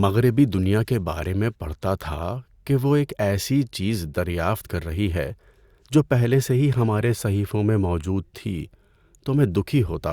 مغربی دنیا کے بارے میں پڑھتا تھا کہ وہ ایک ایسی چیز 'دریافت' کر رہی ہے جو پہلے سے ہی ہمارے صحیفوں میں موجود تھی تو میں دکھی ہوتا